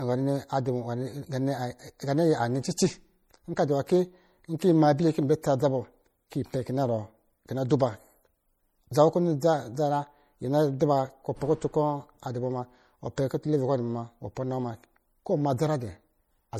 ga yi anɔ cici ka dɔ̄ nwa kɔ̄, nkɔ̄ yi mabli yi kɔ yi bɔ̄ tsa, adza bɔ, kɔ̄ yi pɔ̄ kɔ̄ yi na duba, za kɔ̄ ɔ nidza dca nyɔ̄ nyra, yi na duba kɔ̄ pɔ̄ kuta kɔ̄ a dubɔ muna, wɔ pɔ nna wa muna kɔ̄ ma dza nyɔ̄ nyra dɔ̄